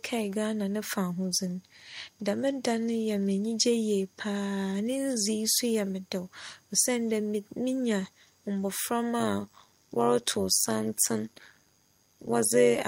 kae Ghana ne fahodzi no. Dɛm da no yɛ me enyigye yie paa, ne ndzii so yɛ me dɛw osiandɛ mi-minya mboframa a wͻrotow santsen, wͻdze